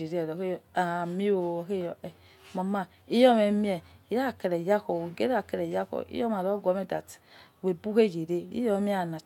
yare oghe ye ameen ooh-kaama iyo me mie irakere yakhyo igere kere yagho iyoma ghueme ghuebughe yare liro nie khakha